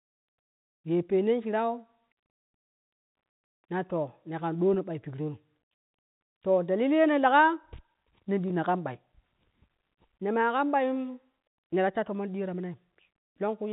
ye pennen shiranu na to nekan doo no bai pikrono to dalili yene laga nen diino kan ɓai nemaa kan ɓayyum neta sha tomon diyo ta minai longku